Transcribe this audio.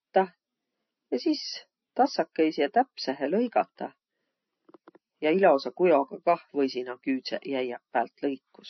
võttaq ja sis tassakõisi ja täpsehe lõigadaq. Ja ilosa kujogaq kah võisiq naaq küüdseq jäiäq päält lõikust.